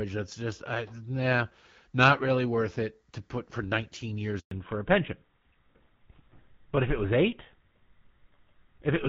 That's just, I, nah, not really worth it to put for 19 years in for a pension. But if it was eight, if it was